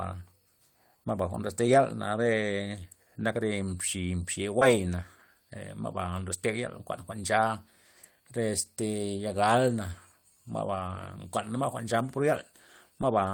ma'ba jwa'n naxte yalna re nak re mxi- mxi le jwa'y na e ma'ba naxtega yal nkuan ncha re este ya galna ma'ba nkuan ma' jwa'n ncha ma' pur yal ma'ba